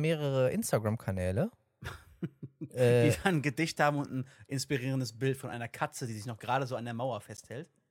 mehrere Instagram-Kanäle. äh, die dann ein Gedicht haben und ein inspirierendes Bild von einer Katze, die sich noch gerade so an der Mauer festhält.